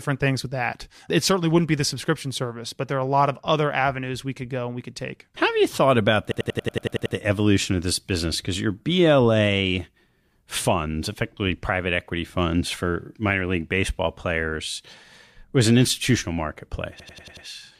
different things with that. It certainly wouldn't be the subscription service, but there are a lot of other avenues we could go and we could take. have you thought about the evolution of this business? Because your BLA funds, effectively private equity funds for minor league baseball players, was an institutional marketplace